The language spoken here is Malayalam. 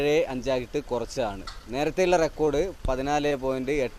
ഏഴ് അഞ്ചായിട്ട് കുറച്ചതാണ് നേരത്തെയുള്ള റെക്കോർഡ് പതിനാല് പോയിൻറ്റ് എട്ട്